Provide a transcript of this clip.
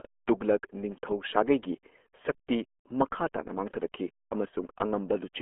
ꯇꯨꯘꯂꯛ ꯅꯤꯡꯊꯧ ꯁꯥꯒꯩꯒꯤ ꯁꯛꯇꯤ ꯃꯈꯥ ꯇꯥꯅ ꯃꯥꯡꯊꯔꯛꯈꯤ, ꯑꯃꯁꯨꯡ ꯑꯉꯝꯕ ꯂꯨꯆꯤꯡꯕ